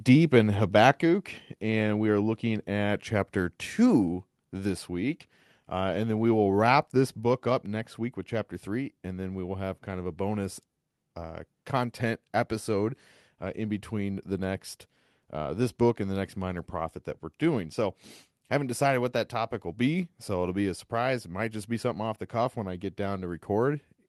deep in Habakkuk, and we are looking at chapter 2 this week. Uh, and then we will wrap this book up next week with chapter 3, and then we will have kind of a bonus uh, content episode uh, in between the next. Uh, this book and the next minor prophet that we're doing. So, haven't decided what that topic will be, so it'll be a surprise. It might just be something off the cuff when I get down to record,